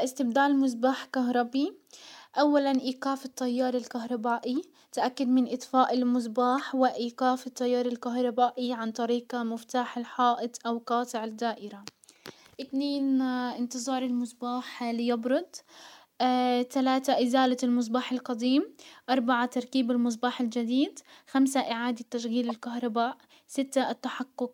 استبدال المصباح كهربي، اولا ايقاف التيار الكهربائي، تأكد من اطفاء المصباح وايقاف التيار الكهربائي عن طريق مفتاح الحائط او قاطع الدائرة. اتنين انتزار المصباح ليبرد. تلاتة ازالة المصباح القديم. اربعة تركيب المصباح الجديد. خمسة اعادة تشغيل الكهرباء. ستة التحقق